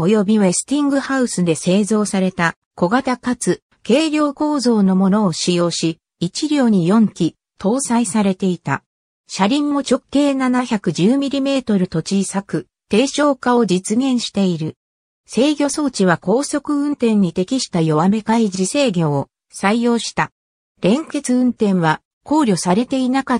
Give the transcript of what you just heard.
及びウェスティングハウスで製造された小型かつ軽量構造のものを使用し、1両に4機搭載されていた。車輪も直径 710mm と小さく、低床化を実現している。制御装置は高速運転に適した弱め開示制御を採用した。連結運転は考慮されていなかっ